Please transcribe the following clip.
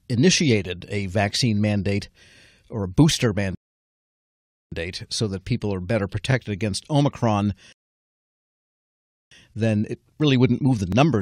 initiated a vaccine mandate, or a booster mandate so that people are better protected against Omicron, then it really wouldn't move the numbers